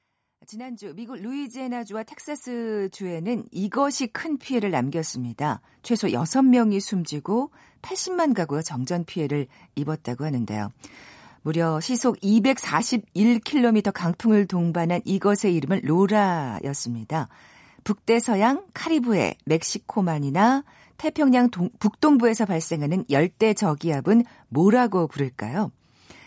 지난주 미국 루이지애나주와 텍사스주에는 이것이 큰 피해를 남겼습니다. 최소 6명이 숨지고 80만 가구가 정전 피해를 입었다고 하는데요. 무려 시속 241km 강풍을 동반한 이것의 이름은 로라였습니다. 북대서양, 카리브해, 멕시코만이나 태평양 동, 북동부에서 발생하는 열대 저기압은 뭐라고 부를까요?